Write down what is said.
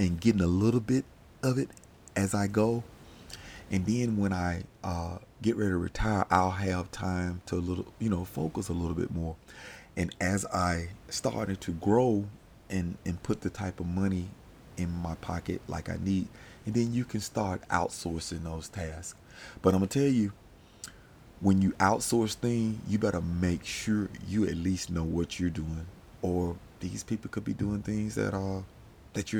and getting a little bit of it as I go. And then when I uh, get ready to retire, I'll have time to a little, you know, focus a little bit more. And as I started to grow and and put the type of money in my pocket like I need, and then you can start outsourcing those tasks. But I'm gonna tell you, when you outsource things, you better make sure you at least know what you're doing, or these people could be doing things that are that you're